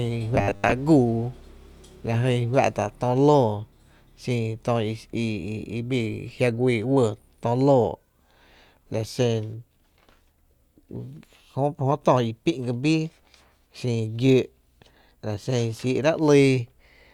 i fátá’ gúuú, i fá’ta’ tö lóo xin tï i i bii jia’ güii uɇɇ tö lóo, la xen jö tö i pí’n ga bíí i xin gióó’ la xen i xíí’rá’ ‘lii,